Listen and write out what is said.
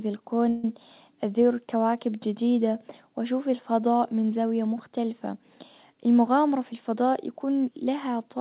الكون أزور كواكب جديدة وأشوف الفضاء من زاوية مختلفة المغامرة في الفضاء يكون لها